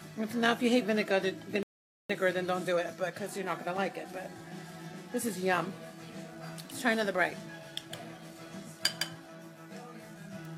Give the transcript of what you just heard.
If, now, if you hate vinegar, vinegar, then don't do it, but because you're not gonna like it. But this is yum. Let's try another bite.